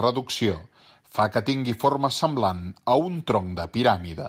reducció fa que tingui forma semblant a un tronc de piràmide.